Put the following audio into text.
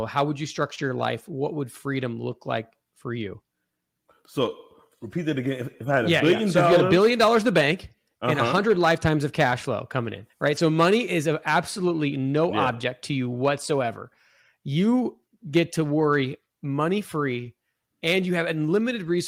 how would you structure your life? What would freedom look like for you? So repeat that again. If, I had a yeah, billion yeah. So dollars, if you had a billion dollars in the bank uh-huh. and 100 lifetimes of cash flow coming in, right? So money is absolutely no yeah. object to you whatsoever. You get to worry money free and you have unlimited resources